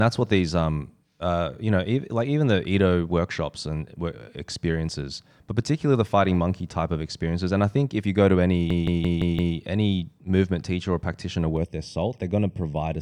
that's what these um uh, you know, ev- like even the Ido workshops and w- experiences, but particularly the fighting monkey type of experiences. And I think if you go to any any movement teacher or practitioner worth their salt, they're going to provide a scenario